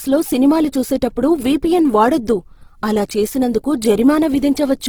సినిమాలు చూసేటప్పుడు విపిఎన్ వాడొద్దు. అలా చేసినందుకు జరిమానా విధించవచ్చు.